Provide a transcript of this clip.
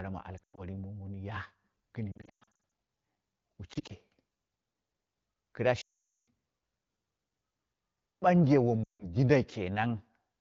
ɓala ma alkawali mi wun ya, wu cike. Kɨdda ɓanje wom jindai kenan